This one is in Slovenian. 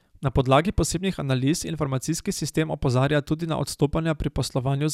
Na podlagi posebnih analiz informacijski sistem opozarja tudi na odstopanja pri poslovanju